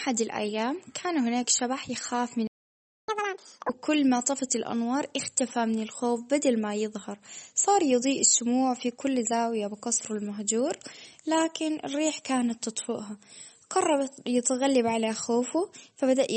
أحد الأيام كان هناك شبح يخاف من الظلام، وكل ما طفت الأنوار إختفى من الخوف بدل ما يظهر، صار يضيء الشموع في كل زاوية بقصرة المهجور، لكن الريح كانت تطفئها، قررت يتغلب على خوفه، فبدأ